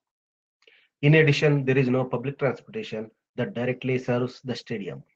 In addition, there is no public transportation that directly serves the stadium.